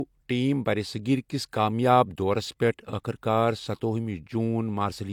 team برصٔغیٖر کِس کامیاب دورس پٮ۪ٹھ ٲخٕرکار ستووہہ جوٗن مارسیلٕز